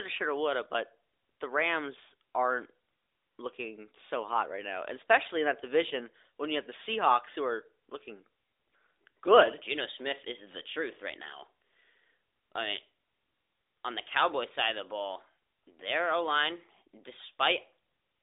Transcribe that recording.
shoulda, woulda. But the Rams aren't looking so hot right now, and especially in that division when you have the Seahawks who are looking good. Geno Smith is the truth right now. I mean, on the Cowboys side of the ball, their O line despite